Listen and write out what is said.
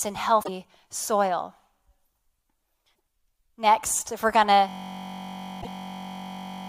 in healthy soil. Next, if we're going to